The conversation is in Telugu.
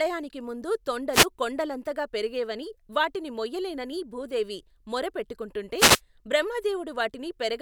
ప్రళయానికి ముందు తొండలు కొండలంతగా పెరిగేవనీ వాటిని మొయ్యలేనని భూదేవి మొర పెట్టుకుంటే బ్రహ్మదేవుడు వాటిని